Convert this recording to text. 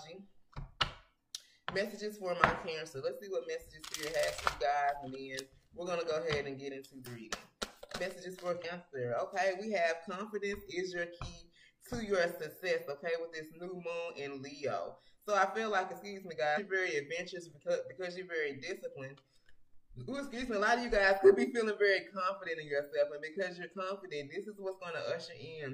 messages for my parents. So let's see what messages Spirit has for you guys, and then we're gonna go ahead and get into reading. Messages for Cancer. Okay, we have confidence is your key to your success. Okay, with this new moon in Leo. So I feel like, excuse me, guys, you're very adventurous, because because you're very disciplined. Ooh, excuse me, a lot of you guys could be feeling very confident in yourself, and because you're confident, this is what's going to usher in